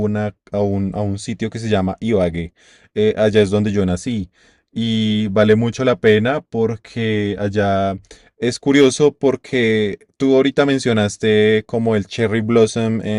una, a un, a un sitio que se llama Ibagué. Eh, allá es donde yo nací. Y vale mucho la pena porque allá es curioso porque tú ahorita mencionaste como el cherry blossom